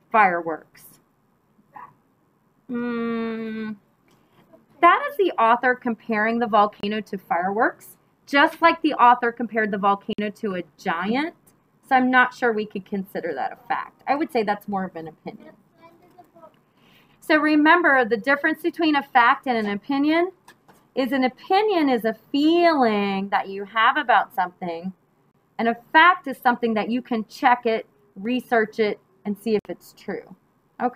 fireworks. Mm. That is the author comparing the volcano to fireworks, just like the author compared the volcano to a giant. So I'm not sure we could consider that a fact. I would say that's more of an opinion. So remember the difference between a fact and an opinion is an opinion is a feeling that you have about something and a fact is something that you can check it, research it and see if it's true.